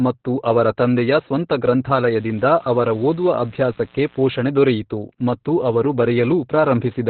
ಮತ್ತು ಅವರ ತಂದೆಯ ಸ್ವಂತ ಗ್ರಂಥಾಲಯದಿಂದ ಅವರ ಓದುವ ಅಭ್ಯಾಸಕ್ಕೆ ಪೋಷಣೆ ದೊರೆಯಿತು ಮತ್ತು ಅವರು ಬರೆಯಲೂ ಪ್ರಾರಂಭಿಸಿದರು.